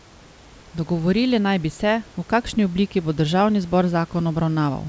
Dogovorili naj bi se, v kakšni obliki bo državni zbor zakon obravnaval.